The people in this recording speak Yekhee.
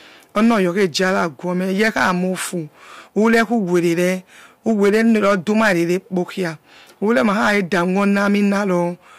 javererensé it duiónarerek poikia uriemarahaikhedamge ni oniamintuvo